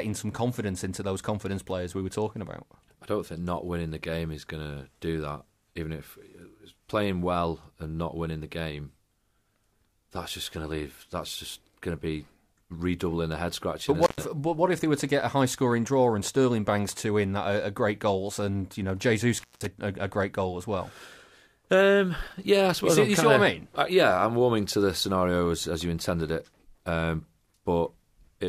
some confidence into those confidence players we were talking about. I don't think not winning the game is going to do that. Even if uh, playing well and not winning the game, that's just going to leave. That's just going to be redoubling the head scratching. But if but what if they were to get a high scoring draw and Sterling bangs two in that are, are great goals, and you know Jesus a, a, a great goal as well. Um, yeah, I suppose. You, see, you kinda, see what I mean? Uh, yeah, I'm warming to the scenario as, as you intended it, um, but it